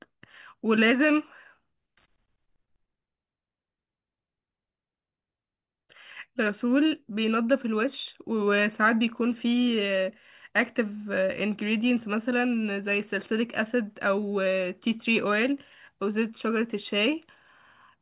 ولازم الغسول بينضف الوش وساعات بيكون فيه اكتف ingredients مثلا زي سلسليك اسيد او تي تري اويل او زيت شجرة الشاي